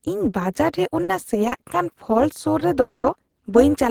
ᱤᱧ ᱵᱟᱡᱟᱨ ᱨᱮ ᱚᱱᱟ ᱥᱮᱭᱟᱜ ᱠᱟᱱ ᱯᱷᱚᱞ ᱥᱳᱨ ᱨᱮᱫᱚ ᱵᱟᱹᱧ